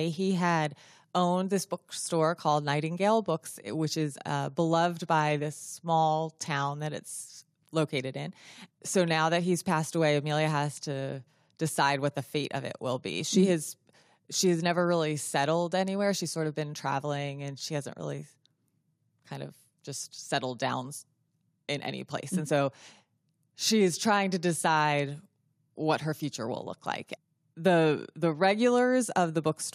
He had owned this bookstore called Nightingale Books, which is uh, beloved by this small town that it's located in. So now that he's passed away, Amelia has to decide what the fate of it will be. She mm-hmm. has she has never really settled anywhere. She's sort of been traveling and she hasn't really kind of just settled down in any place. Mm-hmm. And so she's trying to decide what her future will look like. The the regulars of the